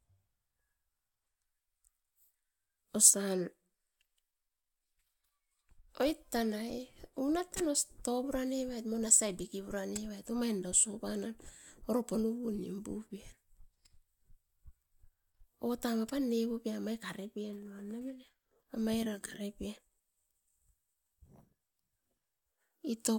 osan oit tan daie, unat tan os topura nevait moi nasai biki pura nevait omainda suaban oit, koropo nupu nimpupian, oatam apan nepu piai amai karepian na mine, amai ran karepian. Itokoi